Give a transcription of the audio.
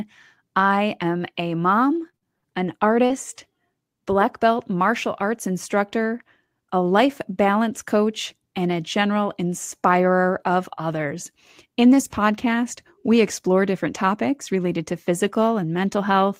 I am a mom, an artist, black belt martial arts instructor, a life balance coach, and a general inspirer of others. In this podcast, we explore different topics related to physical and mental health,